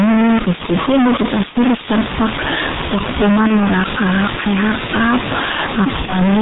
ngai kut kais tete ngot kuta sir serpak ktua kaellha kap kta ngai